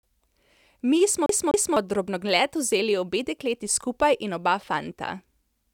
Mi smo pod drobnogled vzeli obe dekleti skupaj in oba fanta.